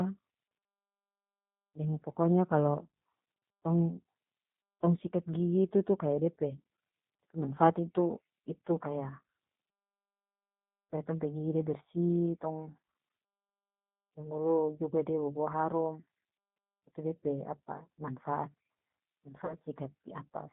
deng pokonya kalo tong tong sikat gigi itu tu kaya dia pe manfaat itu itu kaya supaya tong pe gigi dia bersih tong mulu juga dia bobou harum itu dia pe apa manfaat manfaat sikat apa